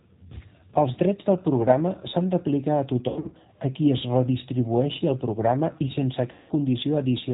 Els drets del programa s'han d'aplicar a tothom a qui es redistribueixi el programa i sense condició